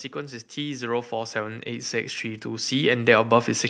sequence is T zero four seven eight six three two C and date of birth is